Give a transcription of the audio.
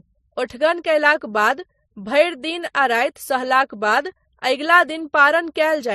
ओठगन कयलाक बाद भरि दिन आ राति सहलाक बाद अगिला दिन पारण कायल